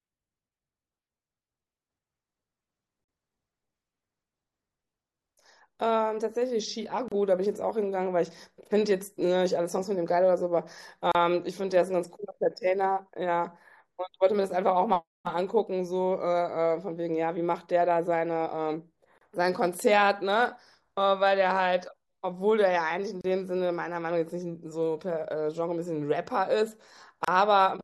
Ähm, tatsächlich Chiago, da bin ich jetzt auch hingegangen, weil ich finde jetzt ne, nicht alle Songs von dem geil oder so, aber ähm, ich finde, der ist ein ganz cooler Entertainer, ja. Und ich wollte mir das einfach auch mal angucken, so äh, äh, von wegen, ja, wie macht der da seine, ähm, sein Konzert, ne? Äh, weil der halt, obwohl der ja eigentlich in dem Sinne meiner Meinung nach jetzt nicht so per äh, Genre ein bisschen ein Rapper ist, aber ein